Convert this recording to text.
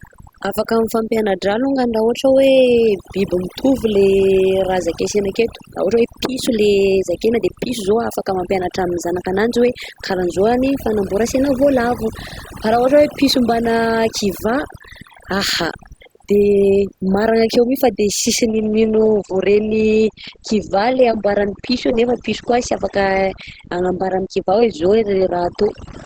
Afaka mifampianadraha alongany raha ohatra hoe biby mitovy le raha zakentsena aketo raha ohatra hoe piso le zakena de piso zao afaka mampianatra amin'ny zanak'ananjy hoe kara an'zao any fagnamboarantsena vaolavo, fa raha ohatra hoe piso mbana kiva, aha de maragna akeo mi fa de sisy n'ino n'ino vaoreny kiva le ambarany piso nefa piso koà sy afaka agnambara amin'ny kiva hoe zao le raha atao.